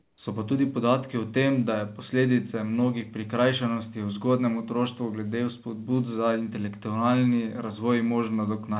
So pa tudi podatki o tem, da je posledice mnogih prikrajšanosti v zgodnjem otroštvu glede vzpodbud za intelektualni razvoj možno nadoknaditi.